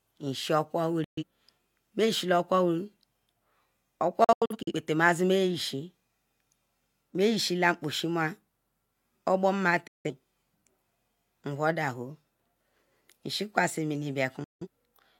ye shur kolku tetor tewart, ma Shue le okuku wari, okuku uwuri bu ipete mazu ma Shue, ma stret Shorter mu pu shu ma, obo mati mu hu da wu, mu shika shr mini brakwu